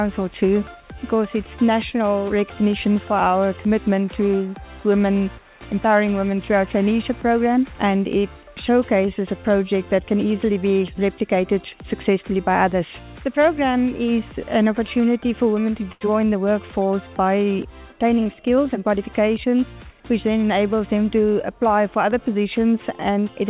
council too because it's national recognition for our commitment to women Empowering Women through our traineeship program, and it showcases a project that can easily be replicated successfully by others. The program is an opportunity for women to join the workforce by gaining skills and qualifications which then enables them to apply for other positions and it